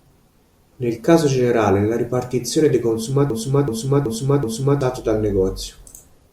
Nel caso generale, la ripartizione dei consumatori fissato dal negozio.